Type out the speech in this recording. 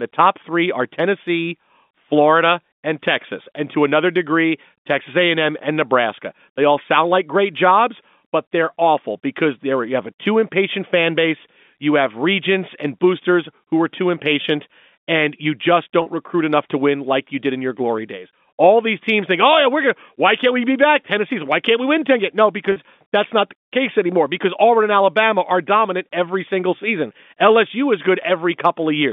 the top three are Tennessee, Florida, and Texas, and to another degree, Texas A&M and Nebraska. They all sound like great jobs, but they're awful because they're you have a too impatient fan base. You have regents and boosters who are too impatient, and you just don't recruit enough to win like you did in your glory days. All these teams think, oh yeah, we're gonna. Why can't we be back? Tennessee's. Why can't we win ten yet? No, because that's not the case anymore. Because Auburn and Alabama are dominant every single season. LSU is good every couple of years.